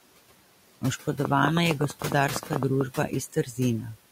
Oškodovana je gospodarska družba iz Trzina.